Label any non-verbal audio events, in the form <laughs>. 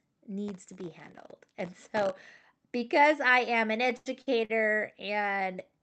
needs to be handled. <laughs> And so, because I am an educator and